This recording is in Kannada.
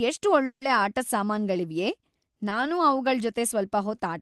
ಎಷ್ಟ್ ಒ‌ಳ್ಳೊಳ್ಳೆ ಆಟದ್ ಸಾಮಾನ್ಗಳಿವ್ಯೇ. ನಾನು ಅವ್ಗಳ್‌ ಜೊತೆ ಸ್ವಲ್ಪ ಹೊತ್ತು